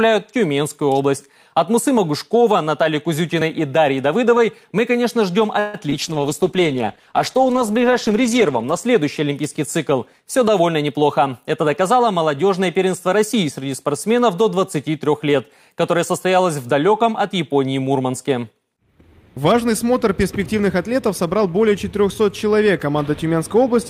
Тюменскую область. От Мусы Магушкова, Натальи Кузютиной и Дарьи Давыдовой мы, конечно, ждем отличного выступления. А что у нас с ближайшим резервом на следующий олимпийский цикл? Все довольно неплохо. Это доказало молодежное первенство России среди спортсменов до 23 лет, которое состоялось в далеком от Японии Мурманске. Важный смотр перспективных атлетов собрал более 400 человек. Команда Тюменской области